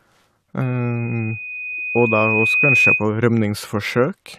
Og da også kanskje på rømningsforsøk.